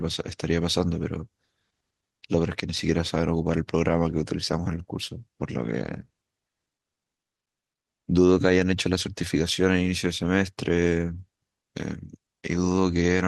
pas- estaría pasando, pero lo peor es que ni siquiera saben ocupar el programa que utilizamos en el curso, por lo que dudo que hayan hecho la certificación a inicio de semestre, eh, y dudo que en